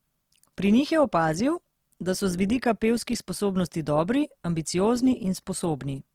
Pri njih je opazil, da so z vidika pevskih sposobnosti dobri, ambiciozni in sposobni.